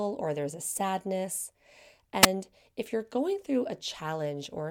or there's a sadness. And if you're going through a challenge or